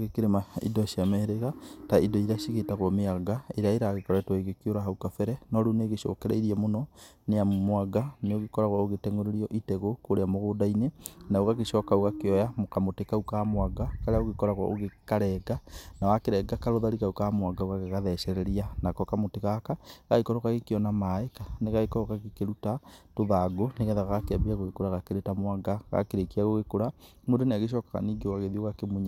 magĩkĩrĩma indo cia mĩhĩrĩga ta indo iria cigĩtagwo mĩanga ĩrĩa iragĩkoretwo ĩgĩkĩũra hau kabere no rĩu nĩĩgĩcokereirie mũno nĩ amu mũanga nĩũgĩkoragwo ũgĩtegũrĩrio itegũ kũrĩa mũgũnda-inĩ na ũgagĩcoka ugakĩoya kamũtĩ kau ka mwanga karĩa ũgĩkoragwo ũgĩkarenga na wakĩrenga karũthari kau ka mwanga ũgathecereria. Nako kamũtĩ gaka gakorwo gagikiona maĩĩ nigagĩkoragwo gagĩkĩruta tũthangũ nĩgetha gagakĩambia gũkũra gakĩrĩ o ta mwanga, gakĩrĩkia gũgĩkura mũndũ nĩagĩcokaga ningĩ ũgathiĩ ũgakĩmunya